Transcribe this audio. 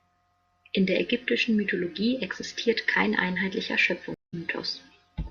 In der ägyptischen Mythologie existiert kein einheitlicher Schöpfungsmythos.